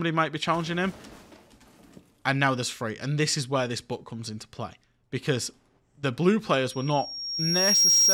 might be challenging him. And now there's three. And this is where this Buck comes into play, because the blue players were not necessarily